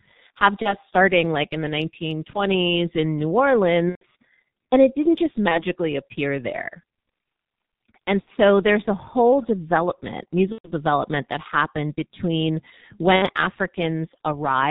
have jazz starting like in the 1920s in New Orleans. And it didn't just magically appear there and so there's a whole development, musical development that happened between when Africans arrived